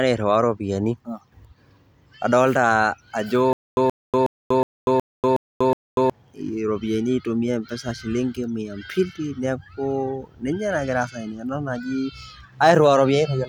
airiwaa iropiani adolta ajo iropiani aitumia e mpesa shillingi mia mbili, neeku ninye nagira aasa tene tenewueji airiwaa iropiani airiwaki